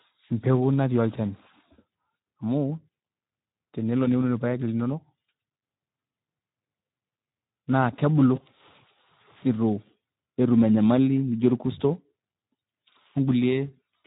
empeku natii olchani amu teniun irpaek linonok naa kebulu itu etum enyamali nijio orkuto on kulie